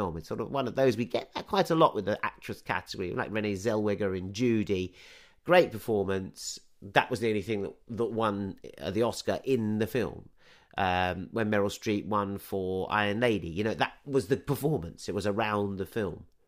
film. It's sort of one of those we get that quite a lot with the actress category, like Renee Zellweger in Judy. Great performance. That was the only thing that, that won uh, the Oscar in the film um, when Meryl Streep won for Iron Lady. You know, that was the performance. It was around the film.